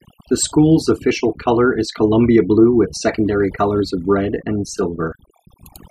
The school's official color is Columbia blue with secondary colors of red and silver.